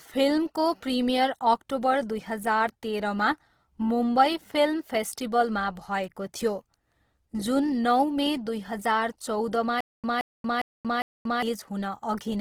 फिल्मको premiere October दुई हजार तेह्रमा मुम्बई फिल्म फेस्टिभलमा भएको थियो, जुन नौ मे दुई हजार चौधमा रिलिज हुनअघि